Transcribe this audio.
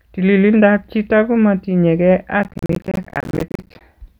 Tililindab chiito komatinyekei ak kimiteek ab metit